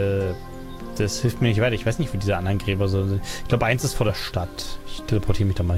das hilft mir nicht weiter. Ich weiß nicht, wo diese anderen Gräber so sind. Ich glaube, eins ist vor der Stadt. Ich teleportiere mich da mal